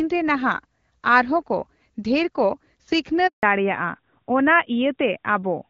ᱨᱮ ᱱᱟᱦᱟᱜ ᱟᱨ ᱦᱚᱸ ᱠᱚ ᱰᱷᱮᱨ ᱠᱚ ᱥᱤᱠᱱᱟᱹᱛ ᱫᱟᱲᱮᱭᱟᱜᱼᱟ ᱾ᱚᱱᱟ ᱤᱭᱟᱹᱛᱮ ᱟᱵᱚ᱾